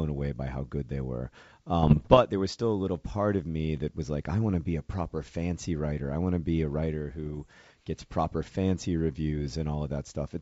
away by how good they were. Um, but there was still a little part of me that was like, I want to be a proper fancy writer. I want to be a writer who gets proper fancy reviews and all of that stuff. It